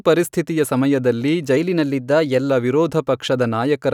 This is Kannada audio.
ಪರಿಸ್ಥಿತಿಯ ಸಮಯದಲ್ಲಿ ಜೈಲಿನಲ್ಲಿದ್ದ ಎಲ್ಲ ವಿರೋಧ ಪಕ್ಷದ ನಾಯಕರನ್ನು